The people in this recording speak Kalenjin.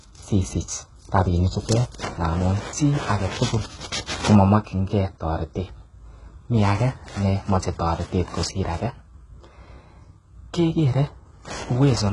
sisich rabinik chutet ngamun chiage tugul komomokinge toretet. Mi age nemoche toretet kosir age ke kere uwezo